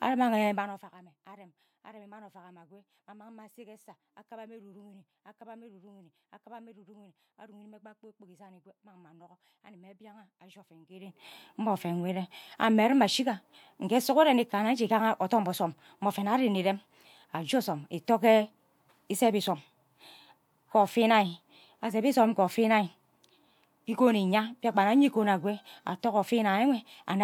amang mani ovak amme arebh areh mani ovak amme akwe amang mme ase ghe esa akiba mme erurogini akiba mme erurugini akiba mme erurugini arugini mme kpa kpor kpok isan ikwe anmang mme annogor animme mbiak ashi oven ke ren mme oven nwo irie ame erema ashiga nghe sughuru ikana nje igaha odom ozom mme oven ari nne irem aje ose ithoke ise izom ke ofe inai aseb izom kor ofe inai igan inya mmbiakpan aye igon akwe atoghe ofe inai enwe